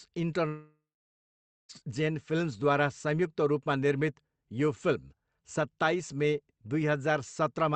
international next gen फिल्म्सद्वारा संयुक्त रूपमा निर्मित यो फिल्म सत्ताइस मे दुई हजार सत्रमा